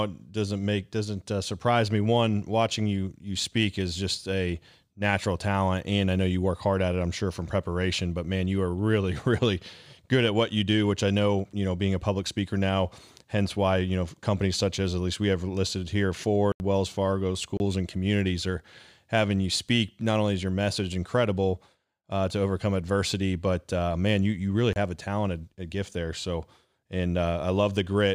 it doesn't make doesn't uh, surprise me. One, watching you you speak is just a natural talent and I know you work hard at it, I'm sure from preparation, but man, you are really, really good at what you do, which I know, you know, being a public speaker now, hence why, you know, companies such as at least we have listed here, Ford, Wells Fargo, schools and communities are having you speak. Not only is your message incredible uh, to overcome adversity, but uh, man, you you really have a talent, a, gift there. So and uh, I love the grit.